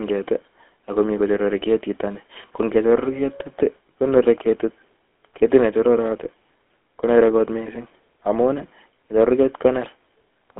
panget akomi kochorori ketitni ko ngechoror ketit konere ketit. ketit nechororoot konere kot miising' amun ketit koner,